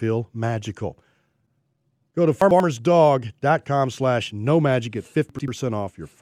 feel magical. Go to farmersdog.com slash no magic. Get 50% off your